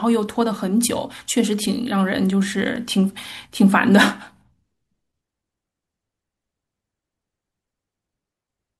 后又拖得很久，确实挺让人就是挺挺烦的